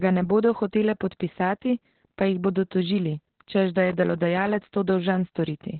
ga ne bodo hotele podpisati, pa jih bodo tožili, češ da je delodajalec to dolžan storiti.